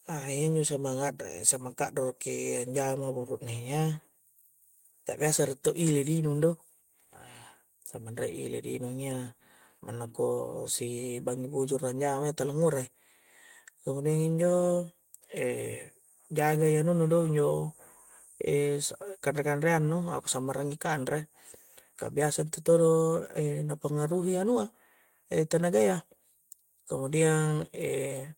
Nah injo' samang nga're'i samang ka'doroki anjama buru'ne ya, ta' biasa re' to ile' di nginung do', samang re' ile' di naung' iya, manna' ko si' banging' bujuru' anjama' iya tala' ngura'i, kemudian injo' e' jaga'i anunnu' do injo' e' sa' kanre'-kanre'ang nu' ako' sambarangi' kanre', kah biasa intu' todo' e' napangaruhi'i anu'a e' tanaga ya kemudian e'